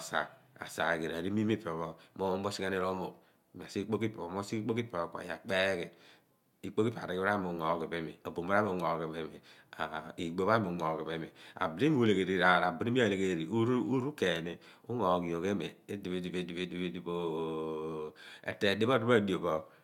osa rimiim mo ipe pho miuule eghi ruumuugh, musighe ikpokiphi pe pho ku mi aghi akpeeghiom ikpoki phi pe pho arighiri pho ami unghooghi bo imi ipe a buumoor ami unghooghi boiimi, igbopho ami unghooghi bo imi abudi miulegheri rabudi mia legheri uru keenyni unghooghi yorgh imi idipho idipho idipho oh s reteeny diporipho adio